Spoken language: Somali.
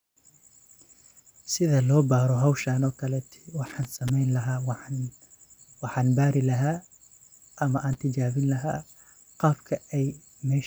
Sida loo baaro hoshan ookaleto, waxaan sameyn lahaa. Waxaan baari lahaa ama an tijaabin lahaa, qaabka ay